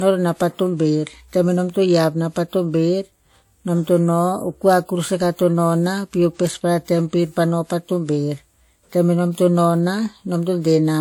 roh na pa tomber. Tem enom to hiav nom pa tomber, nom to no kua kurus akah to nona pi o pespara tem pir pa no pa tomber. Tem enom to nonah, nom to deh